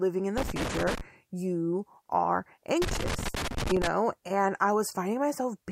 living in the future, you are anxious you know, and I was finding myself